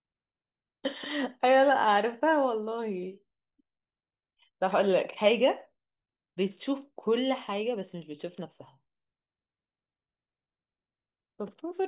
ايوه لا عرفتها والله طب هقول لك حاجة بتشوف كل حاجة بس مش بتشوف نفسها شطور